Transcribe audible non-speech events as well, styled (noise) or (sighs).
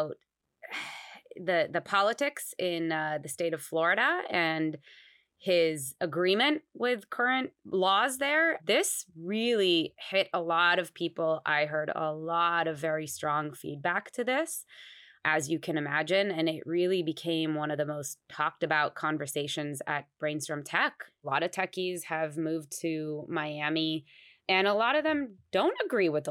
(sighs) the the politics in uh, the state of Florida and his agreement with current laws there. This really hit a lot of people. I heard a lot of very strong feedback to this, as you can imagine. And it really became one of the most talked about conversations at Brainstorm Tech. A lot of techies have moved to Miami and a lot of them don't agree with the